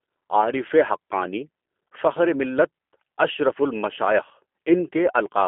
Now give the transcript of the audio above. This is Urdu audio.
عارف حقانی، فخر ملت، اشرف المشائخ ان کے القابات